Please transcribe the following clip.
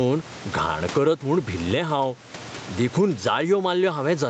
येवन घाण करत म्हूण भिल्लें हांव देखून जाळयो मारल्यो हांवें